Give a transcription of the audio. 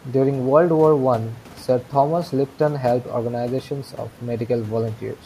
During World War One, Sir Thomas Lipton helped organizations of medical volunteers.